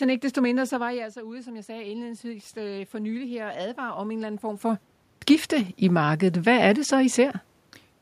ikke desto mindre, så var jeg altså ude, som jeg sagde indledningsvis øh, for nylig her, og advare om en eller anden form for skifte i markedet. Hvad er det så især?